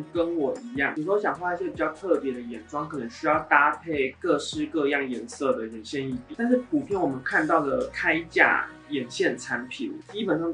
跟我一样，有时候想画一些比较特别的眼妆，可能需要搭配各式各样颜色的眼线笔。但是普遍我们看到的开架眼线产品，基本上